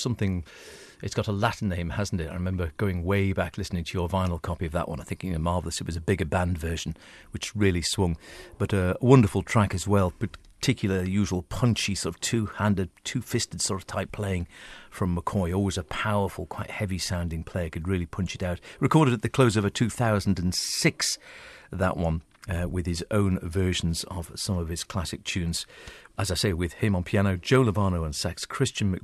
Something, it's got a Latin name, hasn't it? I remember going way back listening to your vinyl copy of that one. I think it was marvellous. It was a bigger band version, which really swung. But uh, a wonderful track as well, particular usual punchy sort of two-handed, two-fisted sort of type playing from McCoy, always a powerful, quite heavy sounding player, could really punch it out. Recorded at the close of a 2006, that one. Uh, with his own versions of some of his classic tunes. As I say, with him on piano, Joe Lovano on sax, Christian